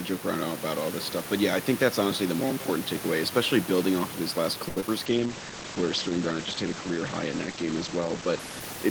joke around about all this stuff, but yeah, I think that's honestly the more important takeaway, especially building off of his last Clippers game, where Sterling Brown had just hit a career high in that game as well. But it,